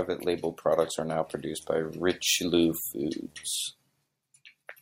label products are now produced by Richelieu Foods.